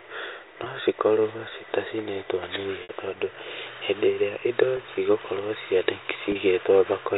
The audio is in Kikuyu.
nocikorwo citacinĩtwo nĩ riũwa, tondũ hĩndĩ ĩrĩa indo igũkorwo cigĩtwo thoko-inĩ,